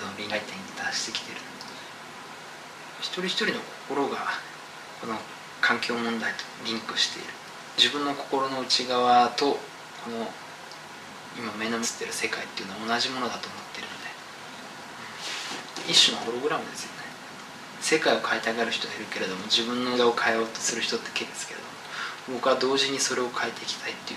臨界点に達してきてる一人一人の心がこの環境問題とリンクしている自分の心の内側とこの今目の前ってる世界っていうのは同じものだと思ってるので、一種のホログラムですよね世界を変えたがる人はいるけれども自分の側を変えようとする人って結ですけれども僕は同時にそれを変えていきたいってい